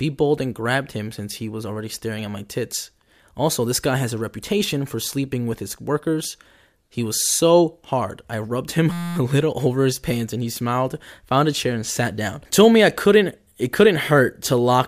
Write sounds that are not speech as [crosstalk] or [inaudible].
be bold and grabbed him since he was already staring at my tits. Also, this guy has a reputation for sleeping with his workers. He was so hard. I rubbed him [laughs] a little over his pants and he smiled, found a chair and sat down. Told me I couldn't it couldn't hurt to lock